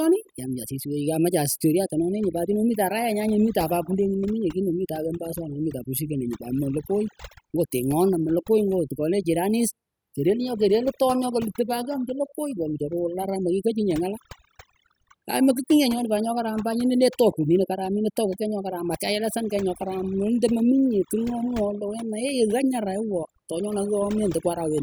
historiah tanonih pat tinah mitah rahaenyan nyinah mitan pah kweli nyuh mominyeh kigh nyuh mitanaghaapah aswahnonini mitah pumzi kanay mitah amah lekoy nyoh tengon lekoy ngo tkoleh jiranis keruluh nyoh kereluh ton nyo kalutuh pat kyomichi lekoy chopah nyoh karam pat nyinileh tokut nyihkaram nyineh tohkeh keyh nyokaram mekaelesan keyh nyokaram meminyeh kigh nyomwooh lah wenah eeh ghaa nyarah awooh tonyonah oghaa mendeh tekwaharawet